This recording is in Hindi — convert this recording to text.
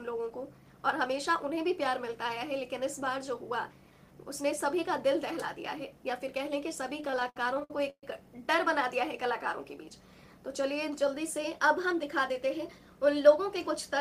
लोगों को और हमेशा उन्हें भी प्यार मिलता आया है लेकिन इस बार जो हुआ उसने सभी का दिल दहला दिया है या फिर कह लें कि सभी कलाकारों को एक डर बना दिया है कलाकारों के बीच तो चलिए जल्दी से अब हम दिखा देते हैं उन लोगों के कुछ